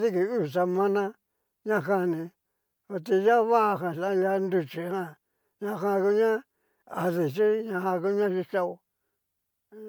adiki uu semana ña jan ní na tiyá vajan ta lia nruchí jan ñajan uña adi chí ñajan nguña kichao.